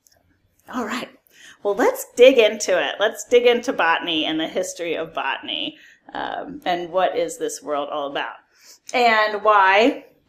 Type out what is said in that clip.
All right, well, let's dig into it. Let's dig into botany and the history of botany um, and what is this world all about and why